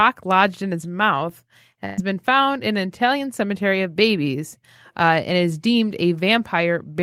rock lodged in his mouth has been found in an Italian cemetery of babies uh, and is deemed a vampire